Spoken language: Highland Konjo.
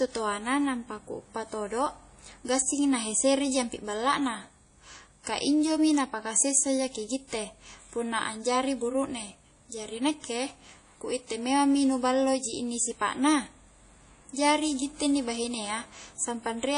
totoanna nampa ku uppa todo gassing na heseri ji ampi balla na ka injo mi na paka sessa jaki gitte punna anjari burukne jari nakke ku itte memang mi nu ballo inni sipa'na, jari kitte inni bahinea sampang rie